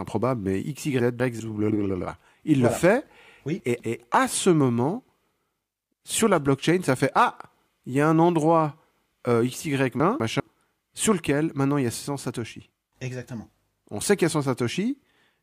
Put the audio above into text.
improbables, mais X, Y, Z, Il le fait. Oui. Et, à ce moment, sur la blockchain, ça fait Ah, il y a un endroit xy euh, X, Y, machin, sur lequel maintenant il y a 100 Satoshi. Exactement. On sait qu'il y a 100 Satoshi.